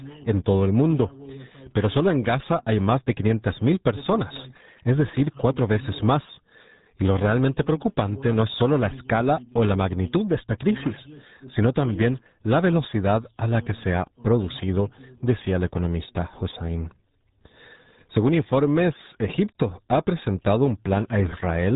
en todo el mundo, pero solo en Gaza hay más de 500.000 personas, es decir, cuatro veces más. Y lo realmente preocupante no es solo la escala o la magnitud de esta crisis, sino también la velocidad a la que se ha producido, decía el economista Hussein. Según informes, Egipto ha presentado un plan a Israel,